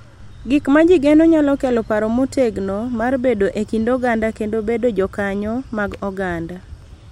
Gik ma ji geno nyalo kelo paro motegno mar bedo e kind oganda kendo bedo jokanyo mag oganda,